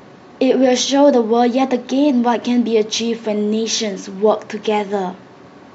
IT will show the world yet again what can be achieved when nations work together